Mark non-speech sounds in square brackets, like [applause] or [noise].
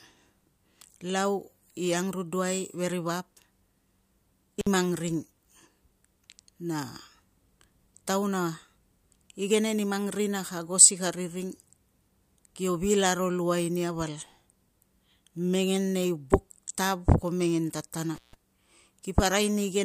Lau i angruduai veri vap i mang ring, na taun a igenen i mang rina ka ago si kari ring, kio vil aro luai nia val mengen nei buk [noise] tav ko mengen tatana. [noise] ki pa rai ni